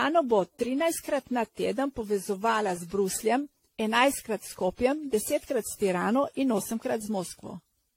bo trinajstkrat na teden povezovala z Brusljem, enajstkrat s Skopjem, desetkrat s Tirano in osemkrat z Moskvo.